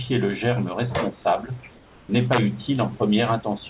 le germe responsable, n'est pas utile en première intention.